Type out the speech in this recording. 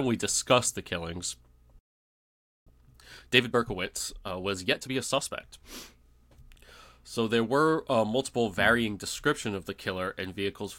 we discussed the killings, David Berkowitz uh, was yet to be a suspect. So there were uh, multiple varying description of the killer and vehicles